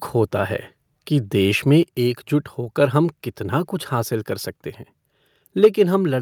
होता है कि देश में एकजुट होकर हम कितना कुछ हासिल कर सकते हैं लेकिन हम